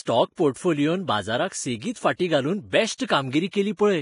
Stock पोर्टफोलियोन बाजाराक सेगीत फाटीं घालून बॅश्ट कामगिरी केली पळय.